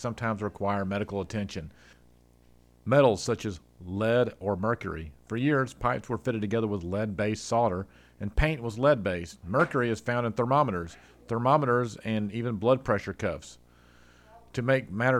sometimes require medical attention. Metals such as lead or mercury. For years, pipes were fitted together with lead based solder, and paint was lead based. Mercury is found in thermometers, thermometers, and even blood pressure cuffs. To make matters